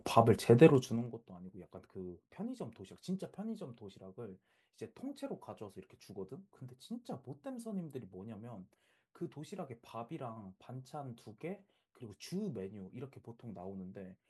밥을 제대로 주는 것도 아니고 약간 그 편의점 도시락, 진짜 편의점 도시락을 이제 통째로 가져와서 이렇게 주거든? 근데 진짜 못된 손님들이 뭐냐면 그 도시락에 밥이랑 반찬 두 개, 그리고 주 메뉴 이렇게 보통 나오는데